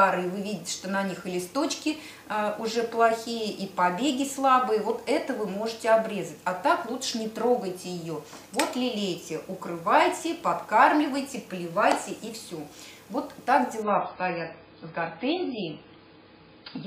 Вы видите, что на них и листочки э, уже плохие, и побеги слабые. Вот это вы можете обрезать. А так лучше не трогайте ее. Вот лелейте, укрывайте, подкармливайте пейте, поливайте и все. Вот так дела обстоят с гортензией. Я